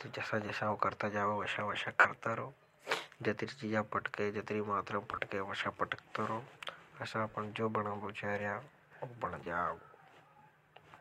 तो जैसा-जैसा वह करता है वह शकर तरह जैतरि चीजा पड़के जत्री मात्रा में पड़केवसा पटकता रो असा अपन जो बनावों चा रिया वह जा गोै।